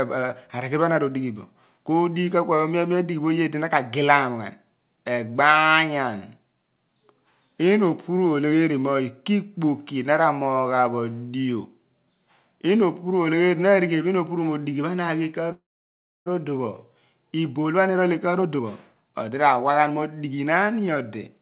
arighiri pha ana ro dighi bo ku udika ku mi adighi pho oye di na ka gilaam ghan? Egaany-an, ina opuru olegheri mo ika ikpohi na ra mogha bo dhio ina opuru olegheri na arighel pho ina opuru mo odighi pha ana aghi ike rodon pho? Ibol pho ana ighe ika rodon pho? Odi ra wa ghan mo dighinaan yodi